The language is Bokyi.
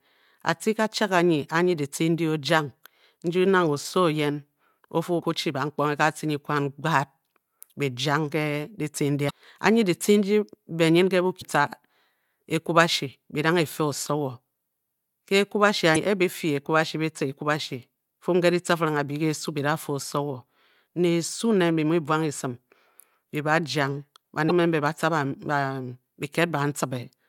atce kachad ganyi anyi ditce ndi ojang ndi nang oso oyen o-fu kwu bankponghe ke atce nyi Kwan gbad bi Jang nke-e ditce ndi anyi ditce ndi be nyin ke Boki tca ekwubashi bi dang e-fe osowo. ke ekwubashi e-e bi fyi ekwubashi, bi tca ekwubashi fin ke ditci firing a-bi ke esu bi da-fe osowo, ne n su nen bi mu buang esim, bi da Jang. Baned mbe batca ba biked bantcibe